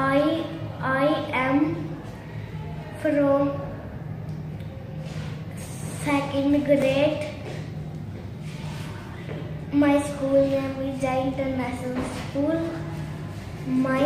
I from second grade. My school name is Jai International School. My,